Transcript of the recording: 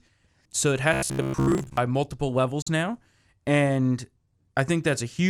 so it has to be approved by multiple levels now. And I think that's a huge